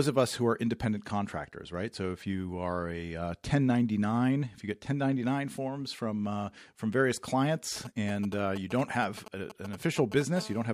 of us who are independent contractors, right? So if you are a uh, 1099, if you get 1099 forms from uh, from various clients, and uh, you don't have a, an official business, you don't have